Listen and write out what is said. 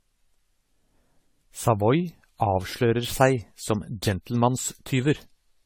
Savoy avslører seg som gentlemanstyver.